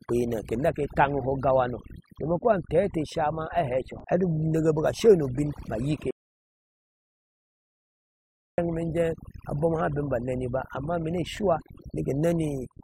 akpeine ke neke etannihe ogawhano domin ko antɛɛ einte esha ma ahɛɛ ishohɔ uneke abik ashei ni ubin ma yikke. incan imee in jee abom ha bemibo aneni ba, amma imee ni eshua ni ke eneni